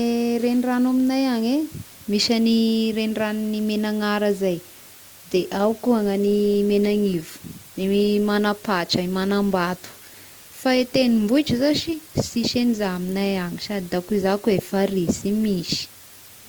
reniragno amignay agny eh: misy any reniragnony Megnagnara zay de ao ko gna ny Megnanivo de ny Magnapatra, Magnambato, fa i tendrombohitry zao sy sisy agny za amignay any ,sady da za koa farihy sy misy.